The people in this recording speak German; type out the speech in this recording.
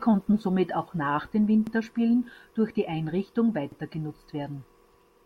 konnten somit auch nach den Winterspielen durch die Einrichtung weitergenutzt werden.